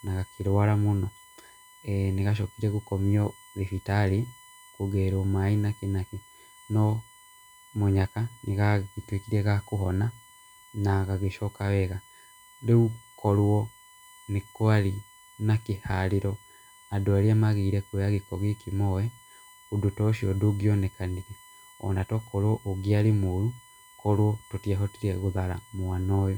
nagakĩrwara mũno, e nĩgacokire gũkomio thibitarĩ , kwongererwo maaĩ nakĩ nakĩ, no mũnyaka nĩgatwĩkire ga kũhona na gagĩcoka wega, rĩu korwo nĩ kwarĩ na kĩharĩro andũ arĩa magĩrĩirwo kuoya gĩko gĩkĩ moe, ũndũ ta ũcio ndũgĩonekanire, na tokrwo ũngĩarĩ mũru okorwo tũtiahotire gũthara mwana ũyũ.